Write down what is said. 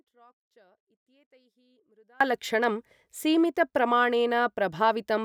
मृदालक्षणं सीमितप्रमाणेन प्रभावितं